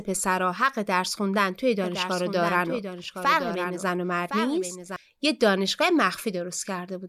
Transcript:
پسرا حق درس خوندن توی دانشگاه رو دارن و فرق بین زن و مرد نیست یه دانشگاه مخفی درست کرده